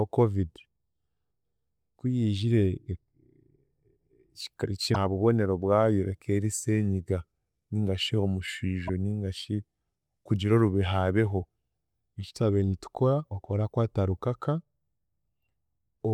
COVID kuyiijire kika kimwe aha bubonero bwayo ekeri seenyiga ningashi omushwijo ningashi kugira orubehabeho, ekitwabire nitukora, okorakwata rukaka,